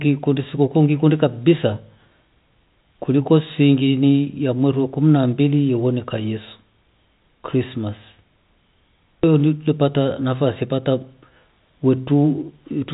ngiikundi sikuku ngiikundi kabisa kuliko sisiingi ya mweru wa 12 yewwnika yesu krisimasi yeningapata nafasi